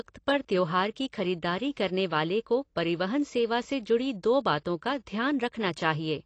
वक़्त पर त्यौहार की खरीदारी करने वाले को परिवहन सेवा से जुड़ी दो बातों का ध्यान रखना चाहिए।